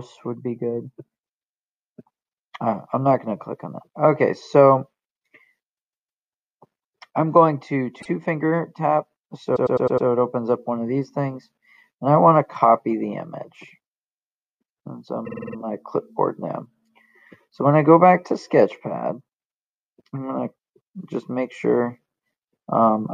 would be good. Uh, I'm not going to click on that. Okay, so I'm going to two finger tap so it opens up one of these things. And I want to copy the image. It's on my clipboard now. So when I go back to Sketchpad, I'm going to just make sure um,